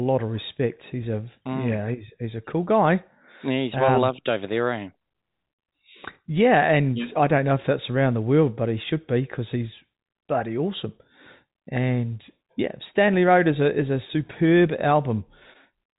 lot of respect. He's a mm. yeah, he's he's a cool guy. Yeah, he's well um, loved over there, eh? Yeah, and yeah. I don't know if that's around the world, but he should be because he's bloody awesome. And yeah, Stanley Road is a is a superb album.